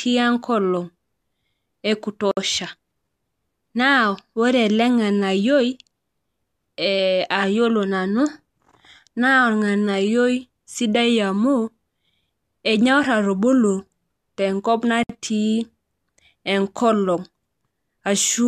enkolong ekutosha naa ore ele nganayioni ayiolo nanu ,enyor atubulu tenkop natii enkolong ashu